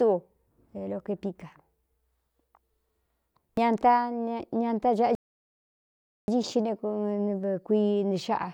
o é lokepíca ñaañatacāꞌa dixi ne v kui nɨxꞌa